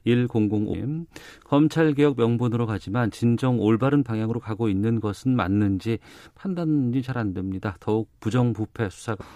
1005번님, 검찰 개혁 명분으로 가지만 진정 올바른 방향으로 가고 있는 것은 맞는지 판단이 잘 안 됩니다. 더욱 부정부패 수사가